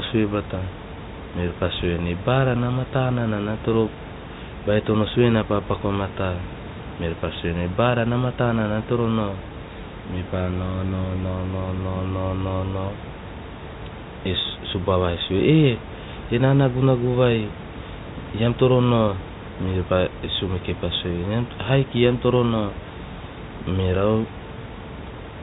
suee bata." Me pa sue venei, "bara na mata nana ena toro baitono sue na re paa paku vamata." Mepa sue ven "bara na mata nana na toro nao." Mepa nao nao nao nao nao nao nao, eh subuava he sue "eh ena nagunagu vai, eam toro nao." Me sumeka pa sue venei "haiki toro nao." Merau